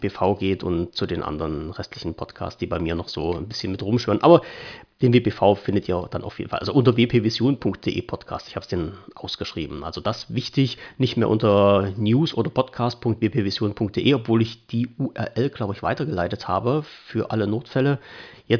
BPV geht und zu den anderen restlichen Podcasts, die bei mir noch so ein bisschen mit rumschwören. Aber den WPV findet ihr dann auf jeden Fall. Also unter wpvision.de Podcast. Ich habe es den ausgeschrieben. Also das wichtig, nicht mehr unter news oder podcast.wpvision.de, obwohl ich die URL, glaube ich, weitergeleitet habe für alle Notfälle.